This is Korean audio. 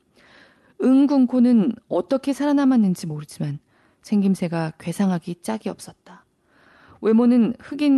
응군코는 어떻게 살아남았는지 모르지만 생김새가 괴상하기 짝이 없었다. 외모는 흑인과